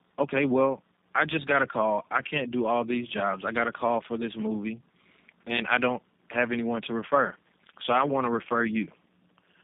okay, well, I just got a call. I can't do all these jobs. I got a call for this movie, and I don't have anyone to refer. So I want to refer you.